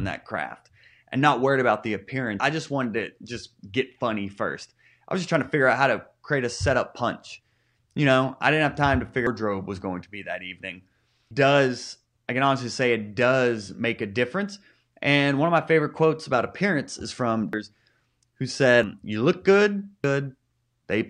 that craft and not worried about the appearance I just wanted to just get funny first. I was just trying to figure out how to create a setup punch. You know, I didn't have time to figure wardrobe was going to be that evening. does, I can honestly say it does make a difference. And one of my favorite quotes about appearance is from Sanders, who said, um, You look good, good, they